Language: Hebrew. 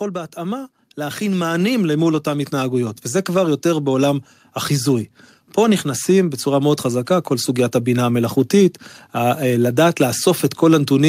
בהתאמה להכין מענים למול אותן התנהגויות, וזה כבר יותר בעולם החיזוי. פה נכנסים בצורה מאוד חזקה כל סוגיית הבינה המלאכותית, אה, לדעת לאסוף את כל הנתונים